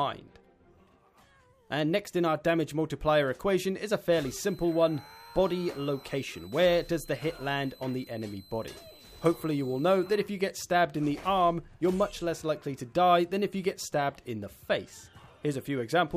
mind. And next in our damage multiplier equation is a fairly simple one, body location. Where does the hit land on the enemy body? Hopefully you will know that if you get stabbed in the arm, you're much less likely to die than if you get stabbed in the face. Here's a few examples